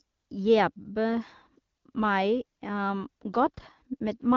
hjelper meg godt med